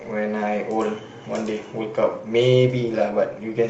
when I old one day World Cup maybe lah but you can